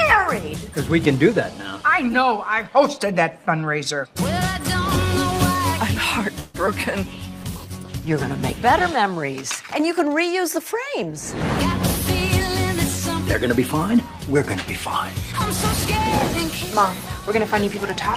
married? Because we can do that now. I know. I hosted that fundraiser. Well, I am heartbroken. You're going to make better memories, and you can reuse the frames. They're going to be fine. We're going to be fine. I'm so scared. Mom. We're gonna find you people to talk